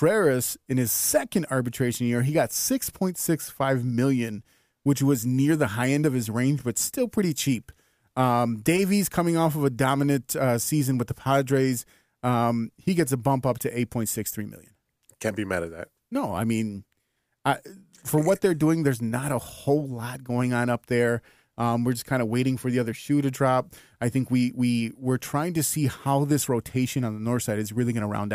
Contreras in his second arbitration year, he got six point six five million, which was near the high end of his range, but still pretty cheap. Um, Davies coming off of a dominant uh, season with the Padres, um, he gets a bump up to eight point six three million. Can't be mad at that. No, I mean I, for what they're doing, there's not a whole lot going on up there. Um, we're just kind of waiting for the other shoe to drop. I think we we we're trying to see how this rotation on the north side is really going to round